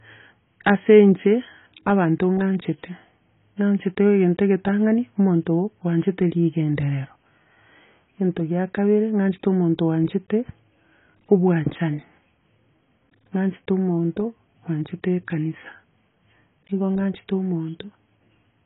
ase inche, abanto ng'anchete, ng'anchete egento egetang'ani, omonto oachete rigenderero. Egento kia kabere, ng'anchete oonto oanchete, obwanchani ng'anchete omonto bwanchete ekanisa. Nigo ng'anchete omonto